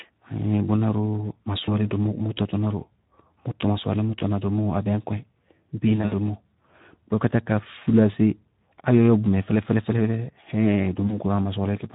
ɛɛin bʋná ró ma sɔɔlí mʋtɔ tʋná mʋtɔ, ma sɔɔlí mʋtɔ na domóo abɛñkɔɩ, biina domóo, bá kpátá ka fúlásí áyɔyɔ bʋmɛ fɛlɛ fɛlɛ fɛlɛ, ɛɛin domóo tʋná ma sɔɔlɩ ki